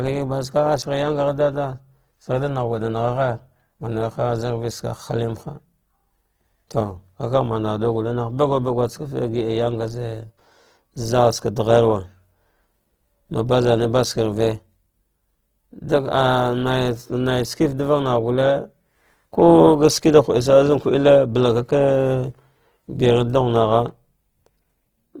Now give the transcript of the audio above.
kikeba saka ah saghe yangaghe dada, saghe da na gudarnagheda dada az rive tsaley hinne ha kakagh man adu'a galle nah bagurba gaskefte gida yanga ka la'ah zah zatsaka dagherwa maba azanar baz ka rive dfa ah nai shike fate davagh nagh gulle, ko gashiki da hudi sanah ka'el ka ka berin dugnagha